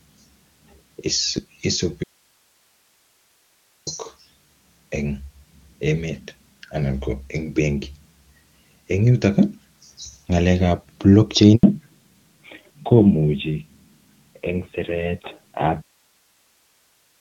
isubi eng emet anan ko eng benki, eng yuton ngalekab Blockchain ko mucho eng siretab